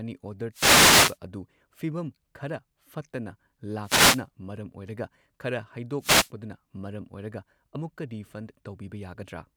order ꯇꯧꯖꯈꯤꯕ ꯑꯗꯨ ꯐꯤꯕꯝ ꯈꯔ ꯐꯠꯇꯅ ꯂꯛꯄꯗꯨꯅ ꯃꯔꯝ ꯑꯣꯏꯔꯒ ꯈꯔ ꯍꯩꯗꯣꯛ ꯂꯥꯛꯄꯗꯨꯅ ꯃꯔꯝ ꯑꯣꯏꯔꯒ ꯑꯃꯨꯛꯀ ꯔꯤꯐꯟ ꯇꯧꯕꯤꯕ ꯌꯥꯒꯗ꯭ꯔ